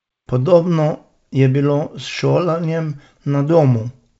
Podobno je bilo s šolanjem na domu.